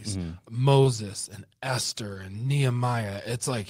mm-hmm. Moses and Esther and Nehemiah. It's like